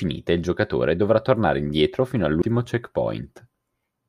finite, il giocatore dovrà tornare indietro fino all'ultimo checkpoint.